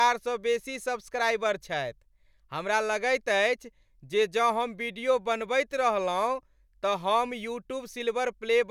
सँ बेसी सब्सक्राइबर छथि। हमरा लगैत अछि जे जँ हम वीडियो बनबैत रहलहुँ तँ हम "यूट्यूब सिल्वर प्ले